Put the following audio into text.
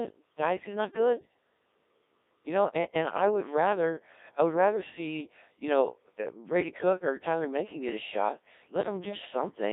guys. He's not good. You know, and, and I would rather I would rather see you know uh, Brady Cook or Tyler Macon get a shot. Let them do something.